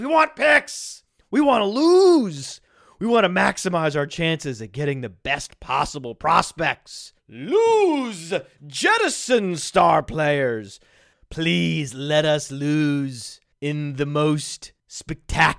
We want picks. We want to lose. We want to maximize our chances at getting the best possible prospects. Lose! Jettison star players! Please let us lose in the most spectacular